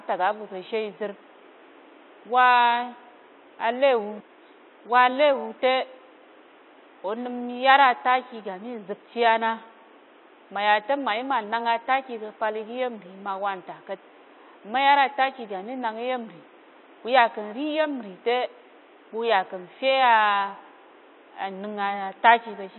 nɗaktak á ɓu ka̱shi izər, wa alehu, wa alehu te onəm i yar ataki ga mi zəpchi á na. Mà yà te, mayi mà nang ataki ka̱ pal iga iya̱m nrì i mak wanta ka̱t. Ma yar ataki ga mí nak iya̱m nrì, ɓu yà kà̱ nri iya̱m nrì te ɓu yà kà̱ nfe nnəng ataki ka̱